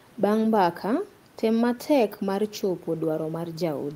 Bang’ mbaka, tem matek mar chopo dwaro mar jaodi.